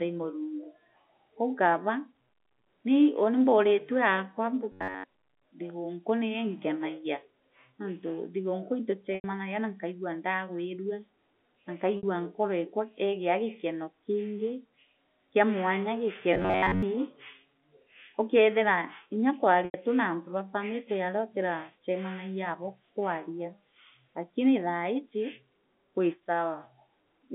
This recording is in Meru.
ii murungu kwou kaba ni liush mburitue cakwa mbugaa thiglinka niyo inkenagia noonthi thigunkua nkooroekwa egia gikeno kiinga kia mwanya gikona yaani likeethira nyaa kwaria tu naanth ba family kwibakia litirachamanagia nabo bwania thaaiji wisawa ni